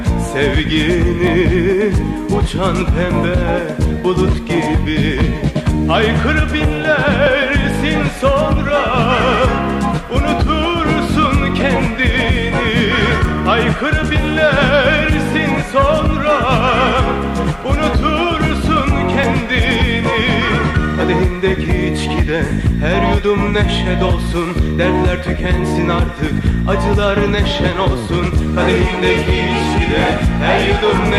sevgini Uçan pembe bulut gibi Aykırı binlersin sonra Unutursun kendini Aykırı binler kadehimdeki içkide Her yudum neşe dolsun Dertler tükensin artık Acılar neşen olsun Kadehimdeki içkide Her yudum